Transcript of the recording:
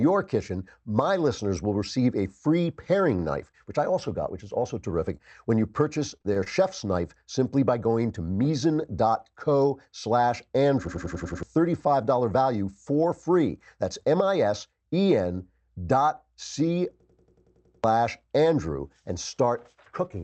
your kitchen. My listeners will receive a free paring knife, which I also got, which is also terrific, when you purchase their chef's knife simply by going to misenco slash Andrew. $35 value for free. That's M-I-S-E-N dot C-O slash Andrew and start cooking